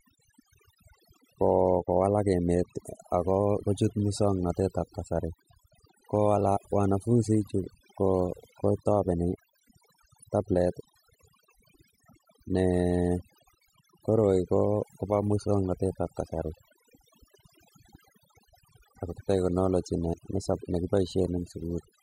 kowalak emet wanafunsichu koroi ko muswongnotet tab kasari ak technology